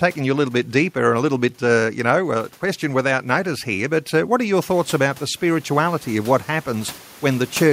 taking you a little bit deeper and a little bit, uh, you know, a question without notice here, but what are your thoughts about the spirituality of what happens when the church